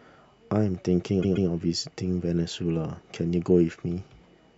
I am thinking of visiting Venezuela can you go with me